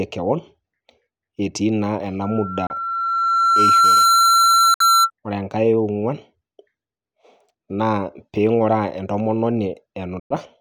kewon etii naa ena muda eishore . Ore enkae eongwan naa pinguraa entomononi enuta